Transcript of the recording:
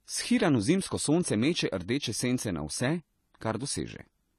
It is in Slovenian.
Shirano zimsko sonce meče rdeče sence na vse, kar doseže.